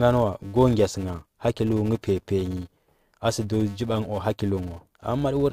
gani wa go gya sɚ ngha hakilu nghɚ piya piya nyi a sɚ ndo hakilu ngɚ ula amma ma gɚ wur